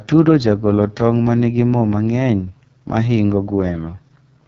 atudo jagolo tong manigi moo mangeny mahingo gweno